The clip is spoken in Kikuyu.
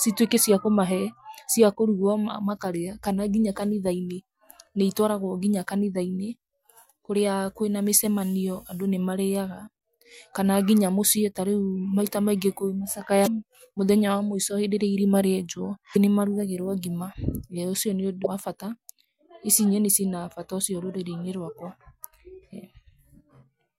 cituike ciakũmahe ciuakũrugwo makarĩa. Kana nginya kanitha-inĩ nĩ itwaragwo kanitha-inĩ kũrĩa kwĩna mĩcemanio andũ nĩ marĩaga, kana nginya mũciĩ tarĩu maita maingĩ kwĩna macakaya mũthenya wa mũico hĩndĩ irĩa irima rĩenjwo nĩ marugagĩrwo ngima na ũcio nĩ undũ wa bata. Ici nyeni cina bata ũcio rũrĩri-inĩ rwakwa.